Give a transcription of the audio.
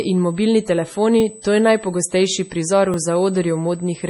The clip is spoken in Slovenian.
in mobilni telefoni, to je najpogostejši prizor v zaodrju modnih